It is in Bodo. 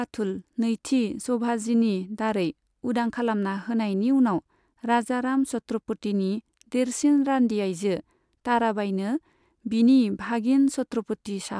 बाथुल नैथि सोभाजिनि दारै उदां खालामना होनायनि उनाव, राजाराम छत्रोपतिनि देरसिन रानदि आइजो, ताराबाइनो बिनि भागिन छत्रोपोति